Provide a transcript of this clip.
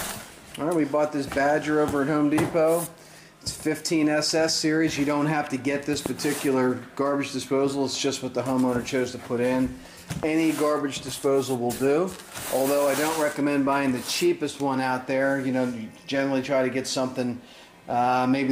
All right, we bought this Badger over at Home Depot. It's 15SS series. You don't have to get this particular garbage disposal. It's just what the homeowner chose to put in any garbage disposal will do. Although I don't recommend buying the cheapest one out there. You know, you generally try to get something, uh, maybe